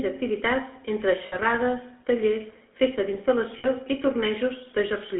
activitats entre xerrades, tallers, festa d'instal·lació i tornejos de jocs